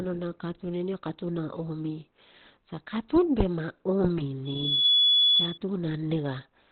ne. katun a niga.